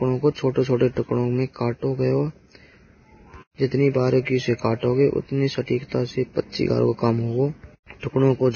कट हो गए हो जितनी बार किसी काटोगे उतने सटीकता से बच्चे को कम होगा। टुकड़ों को